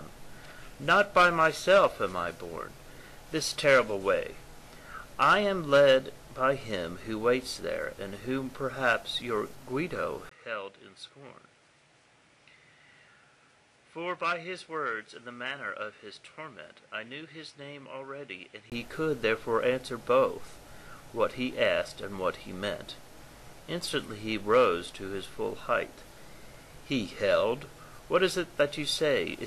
Not by myself am I born, this terrible way. I am led by him who waits there, and whom perhaps your Guido held in scorn. For by his words and the manner of his torment I knew his name already, and he could therefore answer both, what he asked and what he meant. Instantly he rose to his full height. He held, What is it that you say?